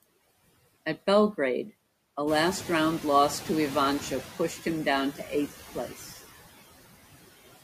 At Belgrade, a last round loss to Ivanchuk pushed him down to eighth place.